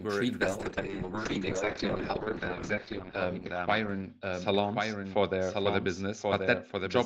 were invested in Treatwell and we were working exactly on helping them um, acquiring salons for their for their business. But that job